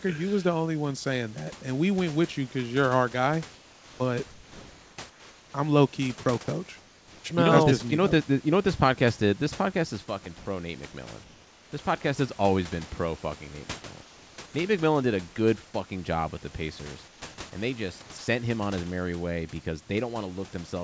you was the only one saying that, and we went with you because you're our guy. But I'm low key pro coach. You know what this, you know what this podcast did? This podcast is fucking pro Nate McMillan. This podcast has always been pro fucking Nate McMillan. Nate McMillan did a good fucking job with the Pacers, and they just sent him on his merry way because they don't want to look themselves